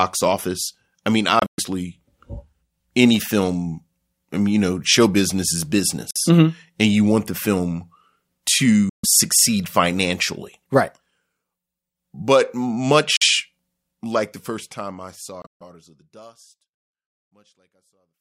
box office. I mean, obviously, any film. I mean, you know, show business is business, mm-hmm. and you want the film to succeed financially, right? But much like the first time I saw Daughters of the Dust, much like I saw the